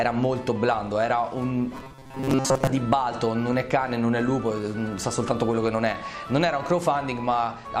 era molto blando, era un una sorta di balto, non è cane, non è lupo, mm, sa soltanto quello che non è. Non era un crowdfunding ma